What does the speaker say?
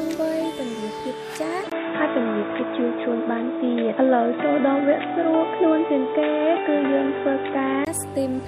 ងវ័យពន្យាភាពចាស់ហើយពន្យាភាពជួយជ្រួញបានទៀតឥឡូវចូលដល់វគ្គស្រួលខ្លួនជាងគេគឺយើងធ្វើការ steam